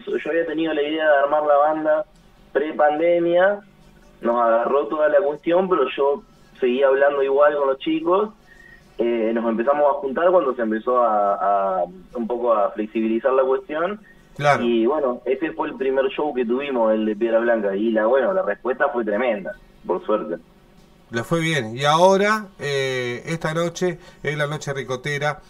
había tenido la idea de armar la banda pre-pandemia, nos agarró toda la cuestión, pero yo seguía hablando igual con los chicos eh, nos empezamos a juntar cuando se empezó a, un poco a flexibilizar la cuestión. Y bueno, ese fue el primer show que tuvimos, el de Piedra Blanca, y la bueno, la respuesta fue tremenda, por suerte. Le fue bien. Y ahora, eh, esta noche, es la noche ricotera,